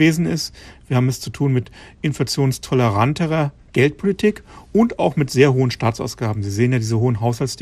gewesen ist. Wir haben es zu tun mit inflationstoleranterer Geldpolitik und auch mit sehr hohen Staatsausgaben. Sie sehen ja diese hohen